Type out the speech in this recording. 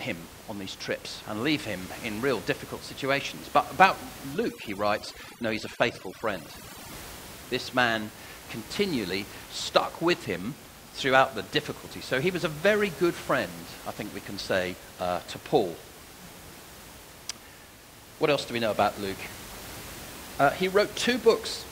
him on these trips and leave him in real difficult situations. But about Luke, he writes, no, he's a faithful friend. This man continually stuck with him throughout the difficulty. So he was a very good friend, I think we can say, uh, to Paul. What else do we know about Luke? Uh, he wrote two books